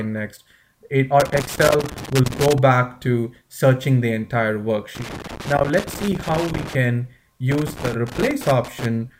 next, it, or Excel will go back to searching the entire worksheet. Now let's see how we can use the replace option